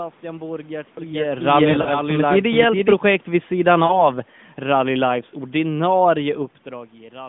Sebastian Borgert, i Rally Live som ett ideellt projekt vid sidan av Rally Lives ordinarie uppdrag i